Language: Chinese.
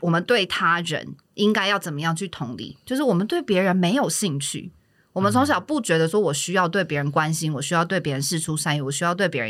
我们对他人应该要怎么样去同理，就是我们对别人没有兴趣。我们从小不觉得说我需要对别人关心，我需要对别人事出善意，我需要对别人